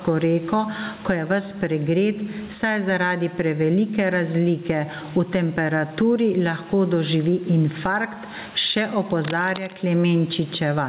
reko, ko je ves pregret, saj zaradi prevelike razlike v temperaturi lahko doživi infarkt, še opozarja Klemenčičeva.